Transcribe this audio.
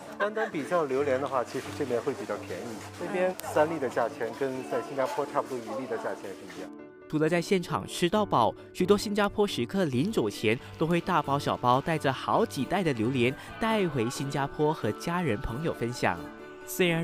单单比较榴莲的话，其实这边会比较便宜，这边三粒的价钱跟在新加坡差不多一粒的价钱是一样。除了在现场吃到饱，许多新加坡食客临走前都会大包小包带着好几袋的榴莲带回新加坡和家人朋友分享。虽然